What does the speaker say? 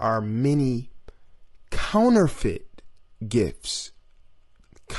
are many counterfeit gifts,